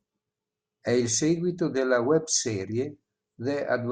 È il seguito della webserie "The